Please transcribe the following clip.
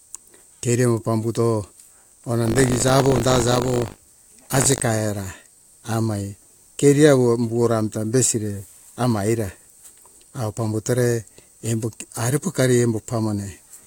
keri umo pambuto onandegi jawo da jawo ajeka hera amai keriawo umboram ta besi re amai aira au pambutore embo ke ari pokari embo pamone